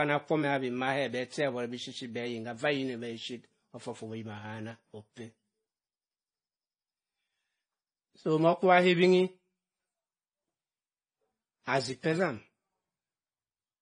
ana kwamme awik mbuwa ke bhe ach-e awon biphir-phir bhe yinga, varr ayi yini me biphir offob fobbi oyinna kana oppe. so ma okwuwa ka ewingi azi p-e ezam